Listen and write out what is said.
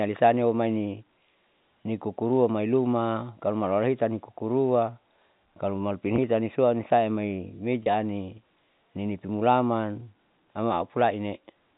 nimanialisa nioi nimaini nikukurua mailuma. Kalo malu alahiitam ni kukurua kalo malu pinahiit siam ni sua nisaya amoi mejani nipimulaman auharuma aupulaine